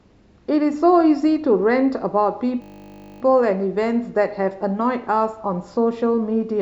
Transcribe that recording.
it is so easy to rant about people and events that have annoyed us on social media